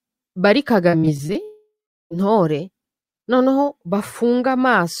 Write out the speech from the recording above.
bari kagamize intore noneho bafunga amaso